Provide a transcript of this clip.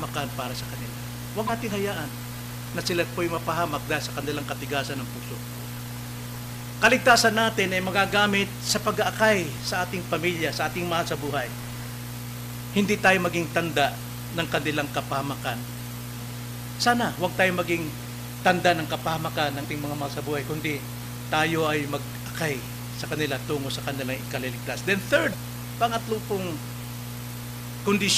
para sa kanila. Huwag nating hayaan na sila po'y mapahamak dahil sa kanilang katigasan ng puso. Kaligtasan natin ay magagamit sa pag-aakay sa ating pamilya, sa ating mahal sa buhay hindi tayo maging tanda ng kanilang kapahamakan. Sana huwag tayo maging tanda ng kapahamakan ng ating mga masabuhay, kundi tayo ay mag-akay sa kanila tungo sa kanilang ikaliligtas. Then thirdly, pangatlo pong kondisyon